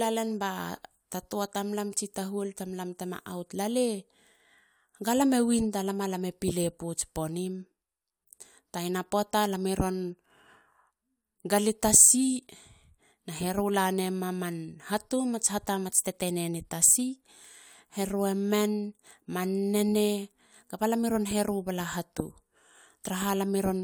lalen ba ta tua tamlam. tsi ta huol tamlam tema out lale. ga lam e win talam. lam e pile pouts ponim. Taina poata. lam i ron gali tasi. na heru lanemuma man hatu. mats hata mats tetene ni tasi. heru emen. man nene. kuba lam i ron heru bala hatu. tara lam i ron